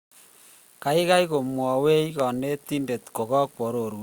geigei komwawech konetindet kogagorwoch